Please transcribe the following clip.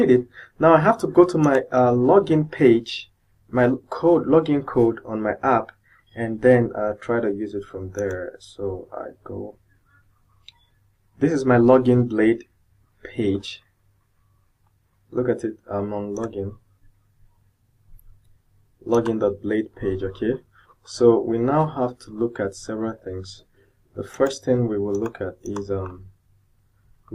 it now I have to go to my uh, login page my code login code on my app and then uh, try to use it from there so I go this is my login blade page look at it I'm on login login.blade page okay so we now have to look at several things the first thing we will look at is um,